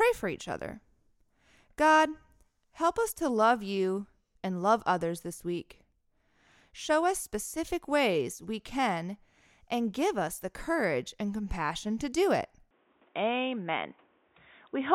pray for each other. God, help us to love you and love others this week. Show us specific ways we can and give us the courage and compassion to do it. Amen. We